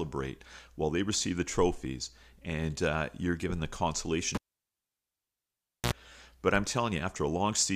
celebrate while they receive the trophies, and uh, you're given the consolation But I'm telling you, after a long season